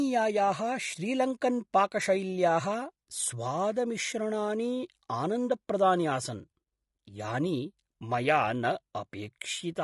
श्रीलङ्कन्पाकशैल्याः स्वादमिश्रणानि आनन्दप्रदानि आसन्, यानि मया न अपेक्ष्यितानि।